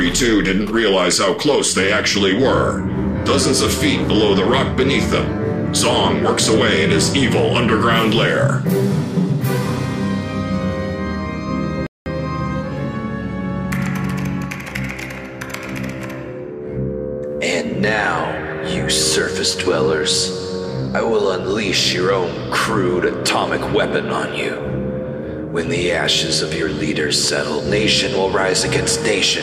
didn't realize how close they actually were. Dozens of feet below the rock beneath them, Zong works away in his evil underground lair. And now, you surface dwellers, I will unleash your own crude atomic weapon on you. When the ashes of your leaders settle, nation will rise against nation,